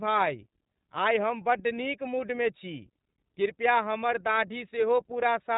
भाइ। आइ हम बड्ड नीक मूडमे छी। कृपया हमर दाढ़ी सेहो पूरा